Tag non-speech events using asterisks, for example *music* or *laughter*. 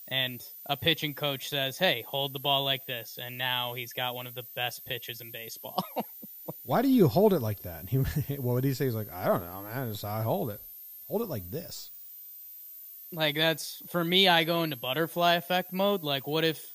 And a pitching coach says, "Hey, hold the ball like this," and now he's got one of the best pitches in baseball. *laughs* why do you hold it like that? And he, *laughs* what would he say? He's like, I don't know, man. It's how I hold it. Hold it like this. Like that's for me. I go into butterfly effect mode. Like, what if,